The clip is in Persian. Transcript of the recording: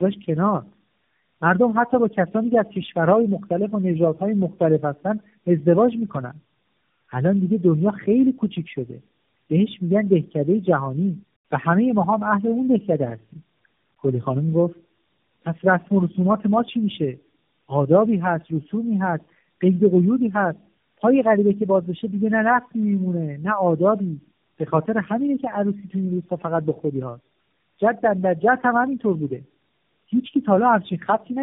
گذاشت کنار مردم حتی با کسانی که از کشورهای مختلف و نژادهای مختلف هستن ازدواج میکنن الان دیگه دنیا خیلی کوچیک شده بهش میگن دهکده جهانی و همه ما هم اهل اون دهکده هستیم گلی خانم گفت پس رسم و رسومات ما چی میشه آدابی هست رسومی هست قید و قیودی هست پای غریبه که باز بشه دیگه نه رسمی میمونه نه آدابی به خاطر همینه که عروسی تو این روستا فقط با خودی هاست جد در جد هم همینطور بوده هیچکی تالا همچین خبتی